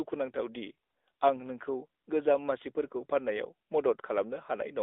दुखुनांथाव दि आं नोंखौ गोजाम मासिफोरखौ फान्नायाव मदद खालामनो हानाय